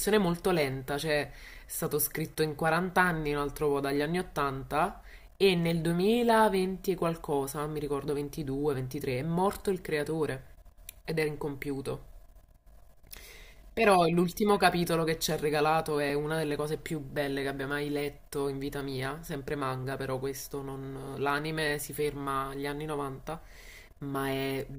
molto lenta, cioè è stato scritto in 40 anni, un altro po' dagli anni 80 e nel 2020 e qualcosa, mi ricordo 22, 23, è morto il creatore ed era incompiuto. Però l'ultimo capitolo che ci ha regalato è una delle cose più belle che abbia mai letto in vita mia, sempre manga però questo, non... l'anime si ferma agli anni 90, ma è